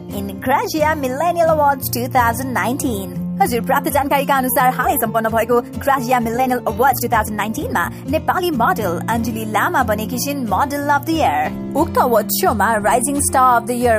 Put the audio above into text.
in Gragia Millennial Awards 2019. हजुर प्राप्त जानकारीका अनुसार हालै सम्पन्न भएको Grazia millennial award two thousand नाइन्टिनमा नेपाली मोडल अञ्जली लामा बनेकी छिन् मोडल अफ द इयर उक्त अवार्ड सोमा rising star of the year